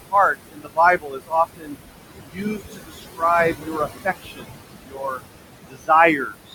heart in the Bible is often used to describe your affections, your desires,